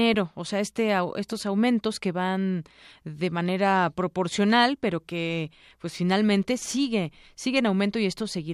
enero. O sea, este, estos aumentos que van de manera proporcional, pero que pues finalmente sigue, sigue en aumento y esto seguirá